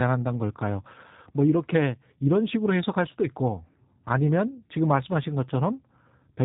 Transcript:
제한한다는 걸까요? 뭐 이렇게 이런 식으로 해석할 수도 있고 아니면 지금 말씀하신 것처럼